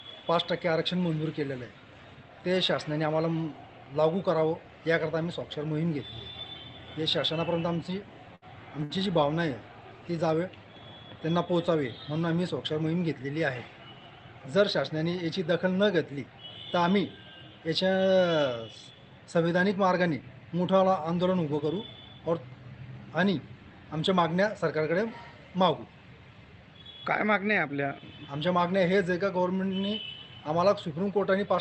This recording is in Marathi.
पाच टक्के आरक्षण मंजूर केलेलं आहे ते शासनाने आम्हाला लागू करावं याकरता आम्ही स्वाक्षर मोहीम घेतली आहे हे शासनापर्यंत आमची आमची जी भावना आहे ती जावे त्यांना पोचावे म्हणून आम्ही स्वाक्षर मोहीम घेतलेली आहे जर शासनाने याची दखल न घेतली तर आम्ही याच्या संविधानिक मार्गाने मोठं आंदोलन उभं करू और आणि आमच्या मागण्या सरकारकडे मागू काय मागण्या आहे आपल्या आमच्या मागण्या हेच आहे का गव्हर्नमेंटने आम्हाला सुप्रीम कोर्टाने पाच